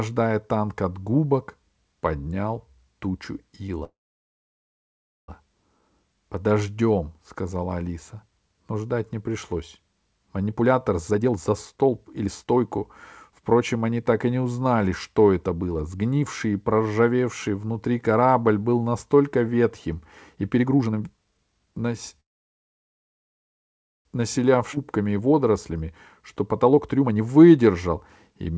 освобождая танк от губок, поднял тучу ила. «Подождем», — сказала Алиса. Но ждать не пришлось. Манипулятор задел за столб или стойку, Впрочем, они так и не узнали, что это было. Сгнивший и проржавевший внутри корабль был настолько ветхим и перегруженным населявшими губками и водорослями, что потолок трюма не выдержал и